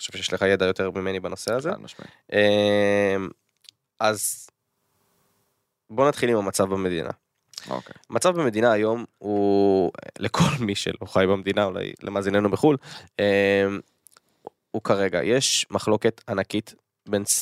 חושב שיש לך ידע יותר ממני בנושא הזה. Um, אז בוא נתחיל עם המצב במדינה. Okay. אוקיי. מצב במדינה היום הוא לכל מי שלא חי במדינה, אולי למאזיננו בחו"ל, um, הוא כרגע יש מחלוקת ענקית בין